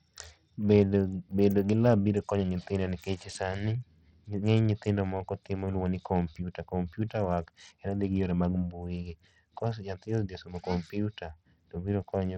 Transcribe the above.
Bedo gi lab biro konyo nyithindo nikech sani ng'eny nyithindo moko timo gima iluongo ni computer, computer work en odhi gi weche mag mbui, ka nyathi osedhi somo computer to biro konye